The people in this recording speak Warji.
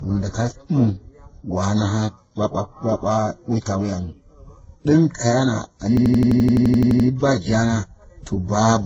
wu ndaka u'mau, ma naha wa p’a-wa-wuyanu ɗin kayana ghani ba jaana, to babu